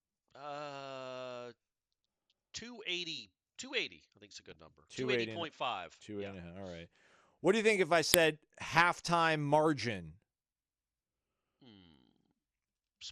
Uh 280 280 I think it's a good number. 280.5. 280. 280 yeah. All right. What do you think if I said halftime margin? Hmm.